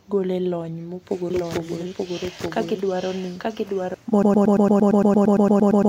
golo e lony mopogore opogore kagidwaro ni mondo